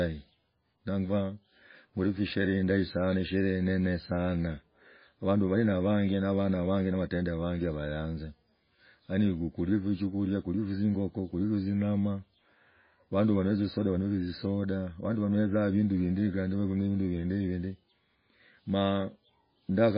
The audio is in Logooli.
bilahi nangwa bure khushereha indahi sana, esherahe enene sana abandu omanye na abanje abana abanje na abalendi abanje bayanze yaani kulieku siakulia kulieko tzinyoka kulieko tzinama banda babe ni tsisoda banyweko tsisada abandu ba banysetzanga ebindu bindi ibindi kandi banywi ebindi bindi ivi ndi ma